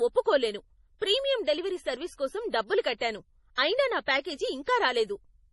ఒప్పుకోలేను! Premium delivery service కోసం డబ్బులు కట్టాను, అయినా నా ప్యాకేజీ ఇంకా రాలేదు!